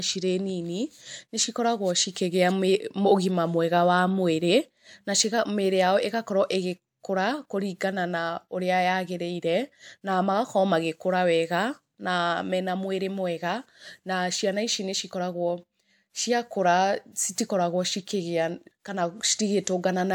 cirĩ nini, nĩ cikoragwo cikigĩa mĩ ũgima mwega wa mwĩrĩ, na cigako, mĩĩrĩ yao ĩgakorwo ĩgĩkũra na kĩringana na ũrĩa ĩrĩa yagĩrĩire, na magakorwo magĩkũra wega, na mena mwĩrĩ mwega, na ciana ici nĩ cikoragwo ciakũra citikoragwo cikĩgĩa kana cigĩtũngana na